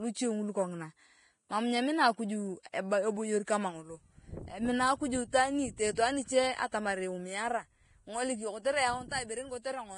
luchi ngulu kmgina mam nyemina akuju eboyor kama ngolo emina akuj itwaan niite itwaan niche atamar lumiara kingolik iyong kotere eyaunitae ibere ngini kotere ngoni